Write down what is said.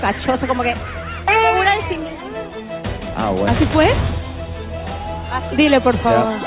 cachoso, como que Ah, ¿Así fue? Dile, por favor.